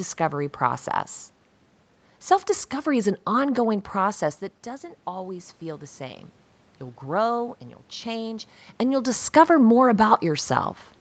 discovery process. Self discovery is an ongoing process that doesn't always feel the same. You'll grow and you'll change and you'll discover more about yourself.